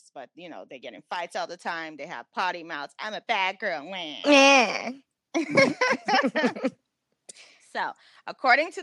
But you know, they get in fights all the time. They have potty mouths. I'm a bad girl. So, according to